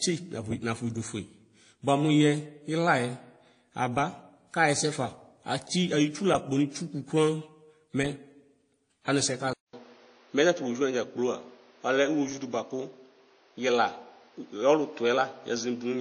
nafɔ dzofʋe bʋamʋ yɛ ilaɛ aba kaxɛsɛ fa atsi aya itsu ta kpɔnʋ itsuku kran mɛ anʋ ɛsɛ kazɔ mɛ tatu iwʋvlʋ wa dzakploa ɔlɛ iwoviʋ di bʋakʋ yɛla yɛ ɔlʋtʋɛ la yazemu dunu